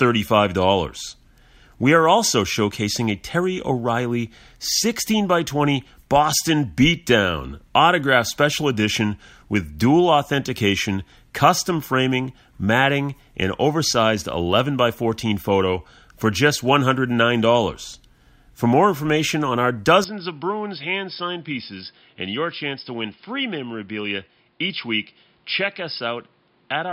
$35. We are also showcasing a Terry O'Reilly 16 by 20 Boston Beatdown, autograph special edition with dual authentication, custom framing, matting, and oversized 11 by 14 photo for just $109. For more information on our dozens of Bruins hand signed pieces and your chance to win free memorabilia each week, check us out at our